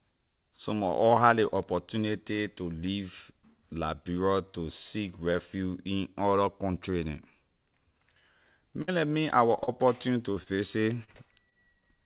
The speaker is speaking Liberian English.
some mor or had ley opportunity to leave liberia to seek refuge in other country neh man like me I was opportune to visit